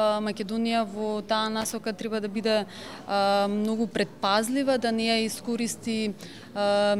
а, Македонија во таа насока треба да биде а, многу предпазлива да не ја искористи а,